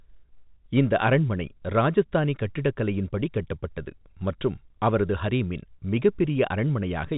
இந்த அரண்மனை ராஜஸ்தானி கட்டிடக்கலையின் படி கட்டப்பட்டது மற்றும் அவரது ஹரெமின் மிகப்பெரிய அரண்மனையாக